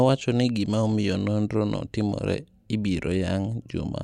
owacho ni gima omiyo nonro no timore ibiro yang juma